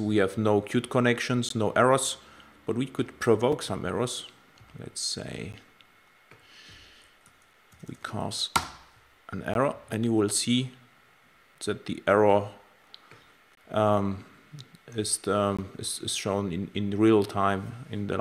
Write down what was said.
we have no Qt connections, no errors, but we could provoke some errors. Let's say we cause an error and you will see that the error um, is, um, is, is shown in, in real time in the